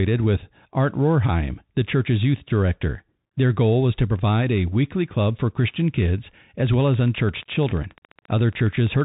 with Art Rorheim, the church's youth director. Their goal was to provide a weekly club for Christian kids as well as unchurched children. Other churches heard